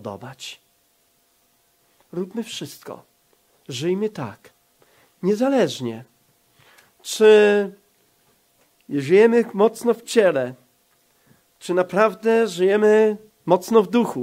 podobać. Róbmy wszystko. Żyjmy tak. Niezależnie, czy żyjemy mocno w ciele, czy naprawdę żyjemy mocno w duchu.